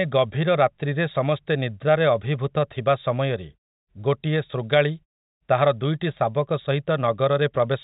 ଗଭୀର ରାତ୍ରିରେ ସମସ୍ତେ ନିଦ୍ରାରେ ଅଭିଭୂତ ଥିବା ସମୟରେ ଗୋଟିଏ ଶୃଗାଳୀ ତାହାର ଦୁଇଟି ଶାବକ ସହିତ ନଗରରେ ପ୍ରବେଶ